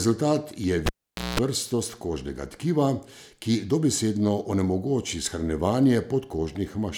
Rezultat je čvrstost kožnega tkiva, ki dobesedno onemogoči shranjevanje podkožnih